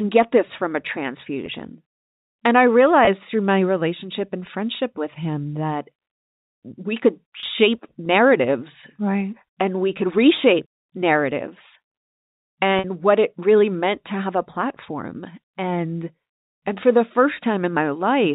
get this from a transfusion. And I realized through my relationship and friendship with him that we could shape narratives. Right. And we could reshape narratives and what it really meant to have a platform. And and for the first time in my life,